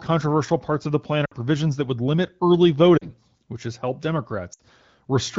controversial parts of the plan provisions that would limit early voting, which has helped Democrats, restrict